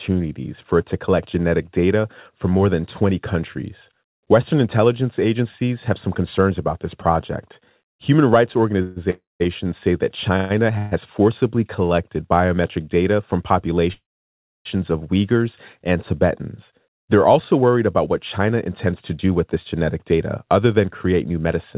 opportunities for it to collect genetic data from more than 20 countries. Western intelligence agencies have some concerns about this project. Human rights organizations say that China has forcibly collected biometric data from populations of Uyghurs and Tibetans. They're also worried about what China intends to do with this genetic data, other than create new medicines.